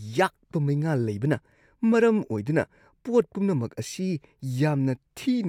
ꯌꯥꯛꯄ ꯃꯩꯉꯥꯜ ꯂꯩꯕꯅ ꯃꯔꯝ ꯑꯣꯏꯗꯨꯅ ꯄꯣꯠ ꯄꯨꯝꯅꯃꯛ ꯑꯁꯤ ꯌꯥꯝꯅ ꯊꯤꯅ